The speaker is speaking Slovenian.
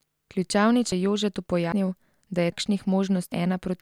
Ključavničar je Jožetu pojasnil, da je takšnih možnosti ena proti